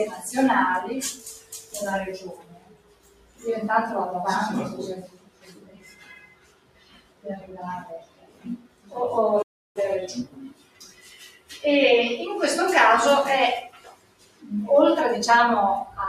nazionali o la regione. Io intanto così di arrivare eh, o, o le regioni. E in questo caso è oltre diciamo,